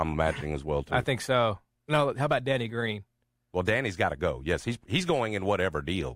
I'm imagining as well too. I think so. No, how about Danny Green? Well, Danny's got to go. Yes, he's he's going in whatever deal